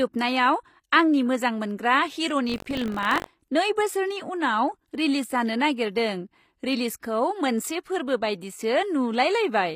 जोबनायाव, आंनि मोजांमोनग्रा हिर'नि फिल्मआ नै बोसोरनि उनाव रिलिज जानो नागेरदों, रिलिजखौ मोनसे फोरबो बायदिसो नुलाय लायबाय।